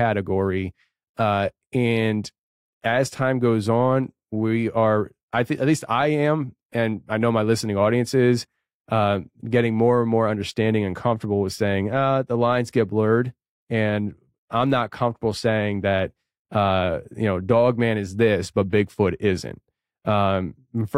category. Uh, and as time goes on, we are, I think, at least I am, and I know my listening audience is, uh, getting more and more understanding and comfortable with saying uh, the lines get blurred, and I'm not comfortable saying that uh, you know Dogman is this, but Bigfoot isn't. Um,